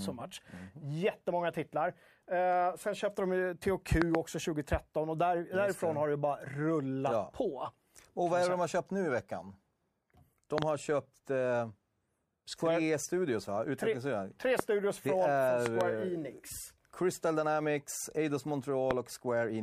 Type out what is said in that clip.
So Much. Mm. Jättemånga titlar. Eh, sen köpte de ju THQ också 2013 och där, därifrån har det bara rullat ja. på. Och vad är det de har köpt nu i veckan? De har köpt eh, Square... tre studios, va? Tre, tre studios från, är... från Square eh, Enix. Crystal Dynamics, Eidos Montreal och Square